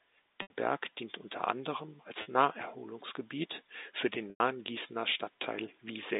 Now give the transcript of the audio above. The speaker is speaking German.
Berg dient unter anderem als Naherholungsgebiet für den nahen Gießener Stadtteil Wieseck.